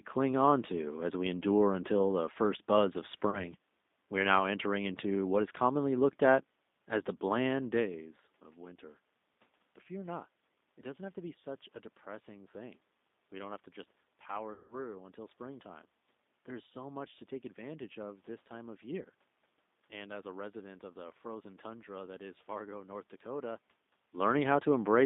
cling on to as we endure until the first buzz of spring. We are now entering into what is commonly looked at as the bland days of winter. But fear not, it doesn't have to be such a depressing thing. We don't have to just power through until springtime. There's so much to take advantage of this time of year. And as a resident of the frozen tundra that is Fargo, North Dakota, learning how to embrace